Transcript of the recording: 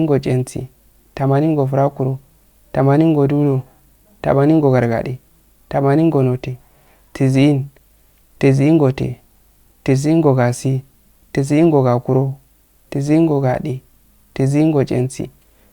to tchensi,, tamanin to frakuro, tamanin to dulhu, tamanin to garde, tamanin to noteh, tisi'in, tisi'in gote, tisi'in go ggi, tisi'in go gakuro, tisi'in go gade, tisi'in go tchefi,